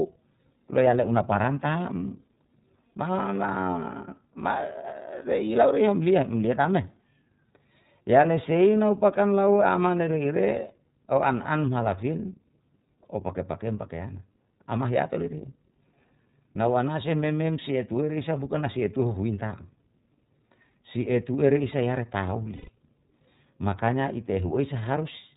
yale una param taam mana mae rei lau riom liyam em beta me yale seino pakam lau amane reire o an an hala huin opakem pake pakean ama heyate beri. Na wana se me memse se'e tueri isa bukan na etuwe huhuinta, si etuweri isa yare tahumli, makanya ite hu ei saharus